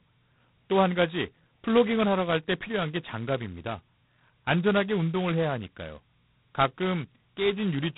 또 한 가지 플로깅을 하러 갈 때 필요한 게 장갑입니다. 안전하게 운동을 해야 하니까요. 가끔 깨진 유리